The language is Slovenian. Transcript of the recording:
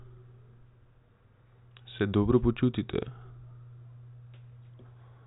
Se dobro počutite?